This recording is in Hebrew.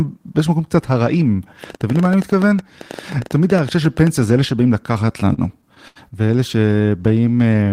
באיזשהו מקום קצת הרעים, אתה מבין למה אני מתכוון? תמיד ההרגשה של פנסיה זה אלה שבאים לקחת לנו, ואלה שבאים, אה,